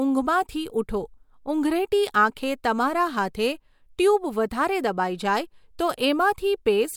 ઊંઘમાંથી ઊઠો, ઊંઘરેટી આંખે તમારા હાથે ટ્યૂબ વધારે દબાઈ જાય તો એમાંથી પેસ્ટ